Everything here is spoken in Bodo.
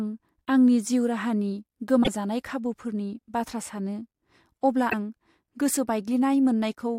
आंनि जिउ राहानि गोमाजानाय खाबुफोरनि बाथ्रा सानो अब्ला आं गोसो बायग्लिनाय मोन्नायखौ